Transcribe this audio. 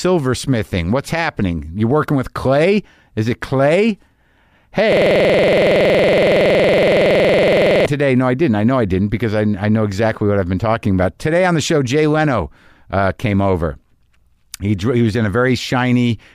silversmithing? What's happening? You working with clay? Is it clay? Hey, today? No, I didn't. I know I didn't because I, I know exactly what I've been talking about. Today on the show, Jay Leno uh, came over. He, he was in a very shiny